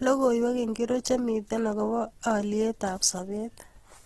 Logoiwek ingircho chemiten akobo aliat ab sobet